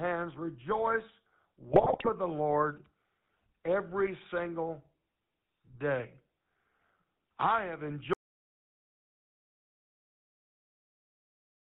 hands, rejoice, walk with the Lord every single day. I have enjoyed